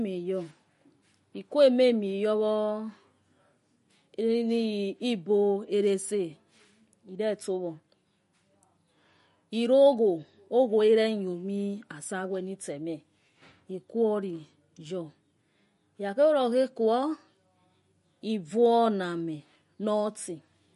yo i kuma mo yowo emo ebo glese irotsowo irogho ogho wre knhow omo asaghue utsoma ikuoligo ikhakha luli khe kụọ ivuo na, ame noto